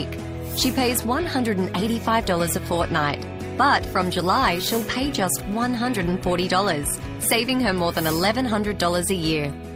She pays $185 a fortnight, but from July, she'll pay just $140, saving her more than $1,100 a year.